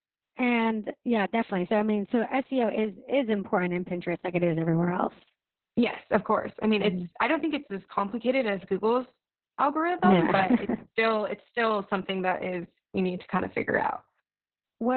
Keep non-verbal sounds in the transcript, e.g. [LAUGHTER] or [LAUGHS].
And yeah, definitely. So I mean, so SEO is is important in Pinterest like it is everywhere else. Yes, of course. I mean, mm-hmm. it's I don't think it's as complicated as Google's algorithm, yeah. but it's [LAUGHS] still it's still something that is you need to kind of figure out what